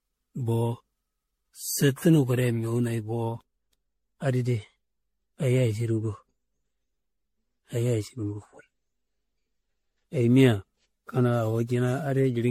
bo settuno kure mewuno ye bo adidi ayi aširngu? Ayimia kanaa awo adiye jilinga